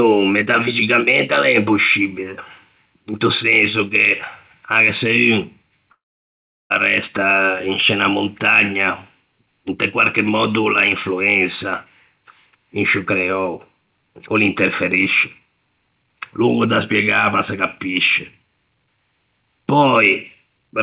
No, metafixicamente l'é imposcibile, into senso che anche se un l'arresta in sce unna montagna, inte quarche mòddo o l'à influensa in sciô creou, o l'interferisce. Longo da spiegâ, ma se capisce. Pöi,